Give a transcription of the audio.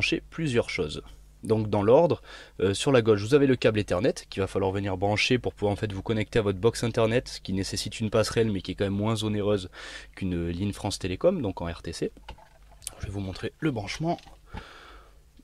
brancher plusieurs choses. Donc dans l'ordre, euh, sur la gauche, vous avez le câble Ethernet qu'il va falloir venir brancher pour pouvoir en fait vous connecter à votre box Internet qui nécessite une passerelle mais qui est quand même moins onéreuse qu'une ligne France Télécom, donc en RTC. Je vais vous montrer le branchement.